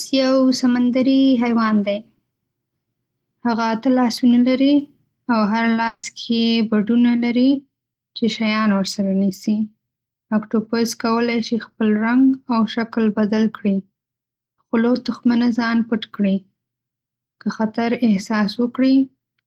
یو سمندري حیوان دی هغه اته لاسونه لري، او هر لاس یې بډونه لري چې شیان ورسره نیسي. اکټوپوس کولی شي خپل رنګ او شکل بدل کړي څو له دښمنه ځان پټ کړي. که خطر احساس کړي،